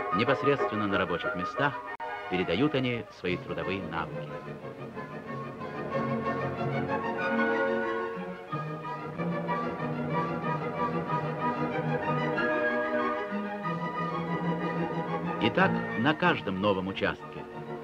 Непосредственно на рабочих местах передают они свои трудовые навыки. И так на каждом новом участке.